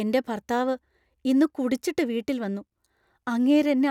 എന്‍റെ ഭർത്താവ് ഇന്ന് കുടിച്ചിട്ട് വീട്ടിൽ വന്നു . അങ്ങേര് എന്നെ